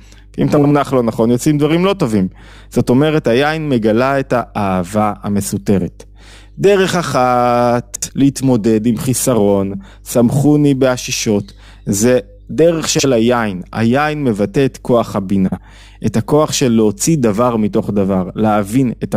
אם אתה מונח לא נכון, יוצאים דברים לא טובים. זאת אומרת, היין מגלה את האהבה המסותרת. דרך אחת להתמודד עם חיסרון, סמכוני בעשישות, זה דרך של היין, היין מבטא את כוח הבינה, את הכוח של להוציא דבר מתוך דבר, להבין את